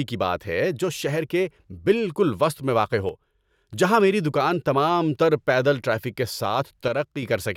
کی بات ہے جو شہر کے بالکل وسط میں واقع ہو، جہاں میری دکان تمام تر پیدل ٹریفک کے ساتھ ترقی کر